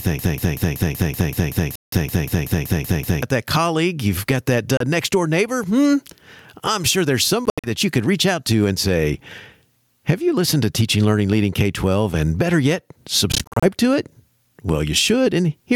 got that colleague, you've got that uh, next door neighbor. Hmm? I'm sure there's somebody that you could reach out to and say, Have you listened to Teaching, Learning, Leading K 12? And better yet, subscribe to it? Well, you should, and here's